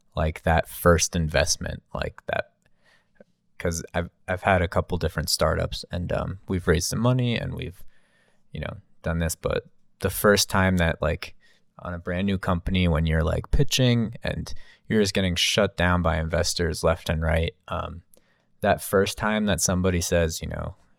like that first investment, like that because I've I've had a couple different startups and um, we've raised some money and we've you know done this, but the first time that like on a brand new company when you're like pitching and you're just getting shut down by investors left and right, um, that first time that somebody says you know